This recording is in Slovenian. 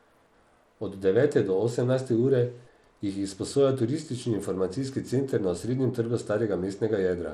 Od devete do osemnajste ure jih izposoja Turistični informacijski center na osrednjem trgu starega mestnega jedra.